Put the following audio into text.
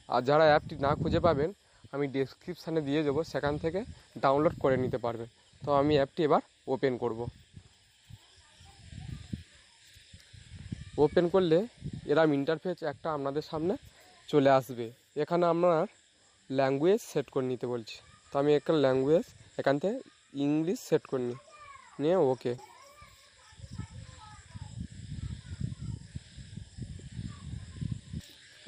আর যারা অ্যাপটি না খুঁজে পাবেন আমি ডেসক্রিপশানে দিয়ে দেবো সেখান থেকে ডাউনলোড করে নিতে পারবে তো আমি অ্যাপটি এবার ওপেন করব ওপেন করলে এরম ইন্টারফেস একটা আপনাদের সামনে চলে আসবে এখানে আপনার ল্যাঙ্গুয়েজ সেট করে নিতে বলছি তো আমি একটা ল্যাঙ্গুয়েজ এখান থেকে ইংলিশ সেট করে নিই নিয়ে ওকে